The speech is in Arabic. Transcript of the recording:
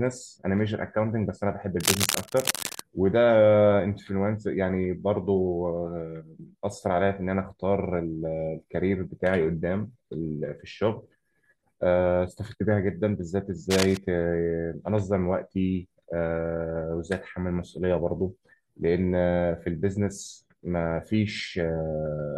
انا ميجر اكاونتنج بس انا بحب البزنس اكتر وده انفلونس يعني برضو آه، اثر عليا في ان انا اختار ال- الكارير بتاعي قدام في ال- في الشغل آه، استفدت بيها جدا بالذات ازاي ت- انظم وقتي آه، وازاي اتحمل مسؤوليه برضو لان آه، في البيزنس ما فيش آه،